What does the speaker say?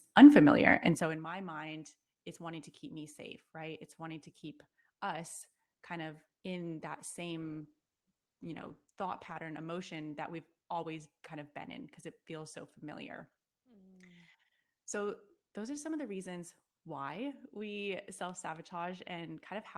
unfamiliar. And so in my mind, it's wanting to keep me safe, right? It's wanting to keep us kind of in that same, you know, thought pattern, emotion that we've always kind of been in because it feels so familiar. Mm. So, those are some of the reasons why we self sabotage and kind of how